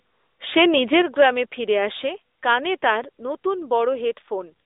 সে নিজের গ্রামে ফিরে আসে, কানে তার নতুন বড় হেডফোন।